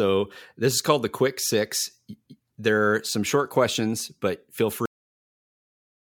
So this is called the Quick Six. There are some short questions, but feel free